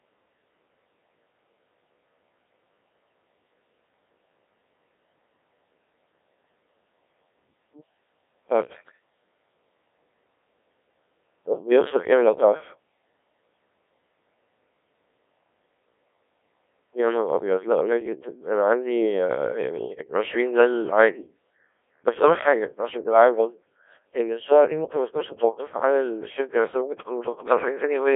فهمتك طب بيوصل كام لو تعرف يا نهار ابيض لا قليل جدا انا عندي آه، يعني 20 ده العادي بس اقول لك حاجه عشان تبقى عارف برضه ان السرعه دي ممكن ما تكونش متوقفه على الشركه نفسها ممكن تكون متوقفه على حاجه تانية وهي